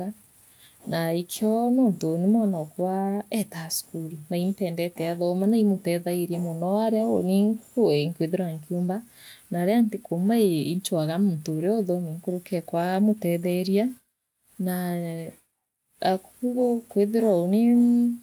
naa ikio nontu uuni mwanokwa etetaa cukuru naimpendete athoma na imutethairia mono ara ucini nkwi nkwithira nkiumba naaria ntikuu ii inchwaga muntu uria athomi nkurukiekwa aamutetheria naa ua kwithirwa uuni